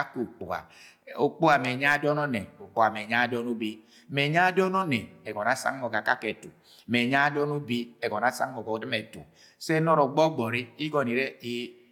ukpuga. Ukpuga mẹ ẹnyi yẹ adọn ọnne, ukpuga me ẹnyi ye adọn ubi mẹ enyi ye adọn ọnne ẹgọnọ asang mọ ga akake etu mẹ ẹnyi yẹ adon ubi ẹgọnọ yẹ asang mọ ga ọdɨmẹ ẹtu sẹ nọrọ gbọgbọri igọnọ irẹ